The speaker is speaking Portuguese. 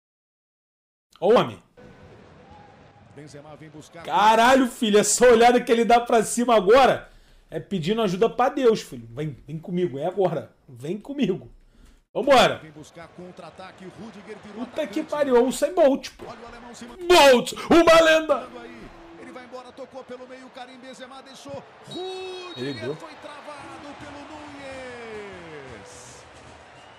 Ó o homem. Buscar... Caralho, filho, essa olhada que ele dá pra cima agora é pedindo ajuda pra Deus, filho. Vem, vem comigo, é agora. Vem comigo. Vambora. Vem buscar contra-ataque, Rudiger virou Puta atacante. que pariu, o é sem Bolt, pô. Bolt, uma lenda! Ele vai embora, tocou pelo meio, Karim Benzema deixou. Rudiger foi